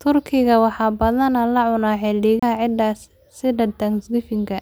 Turkiga waxaa badanaa la cunaa xilliyada ciidaha sida Thanksgivingka.